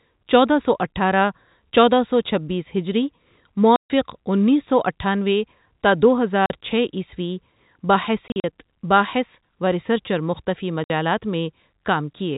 چودہ سو اٹھارہ چودہ سو چھبیس ھ موافق اُنیس سو اٹھانوے تا دو ہزار چھ عیسویں بحیثیت باحث وریسرچرمختفی مجالات میں کام کئی۔